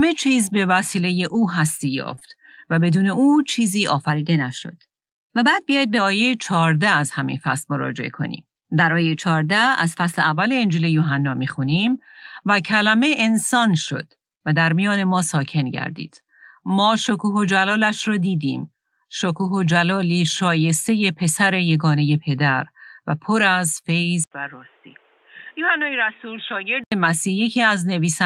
چیز به وسیله او هستی یافت و بدون او چیزی آفریده نشد. و بعد بیاید به آیه 14 از همین فصل مراجعه کنیم. در آیه 14 از فصل اول انجیل یوحنا میخونیم و کلمه انسان شد و در میان ما ساکن گردید. ما شکوه و جلالش را دیدیم. شکوه و جلالی شایسته پسر یگانه پدر و پر از فیض و راستی. یوحنای رسول شاگرد مسیح یکی از